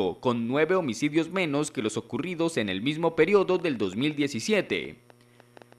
con nueve homicidios menos que los ocurridos en el mismo periodo del 2017.